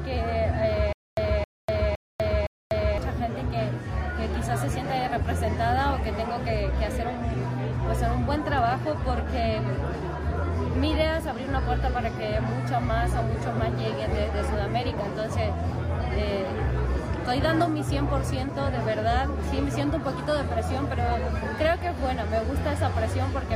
porque... Eh, mucha gente que, quizás se siente representada o que tengo que, hacer un, pues, un buen trabajo porque mi idea es abrir una puerta para que mucho más o muchos más lleguen de, Sudamérica. Entonces, eh, estoy dando mi 100% de verdad. Sí, me siento un poquito de presión, pero creo que es buena. Me gusta esa presión porque